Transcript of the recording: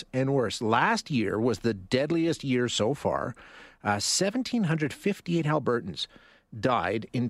and worse. Last year was the deadliest year so far. Uh, 1,758 Albertans died in